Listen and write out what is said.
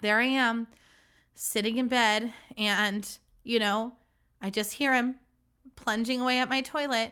there I am sitting in bed and, you know, I just hear him plunging away at my toilet.